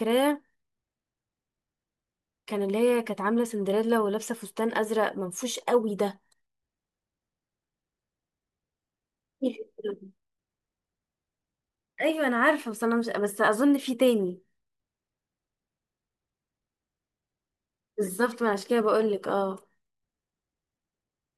فاكراه كان اللي هي كانت عامله سندريلا ولابسه فستان ازرق منفوش قوي ده ايوه انا عارفه بس انا مش بس اظن في تاني بالظبط ما عشان كده بقول لك اه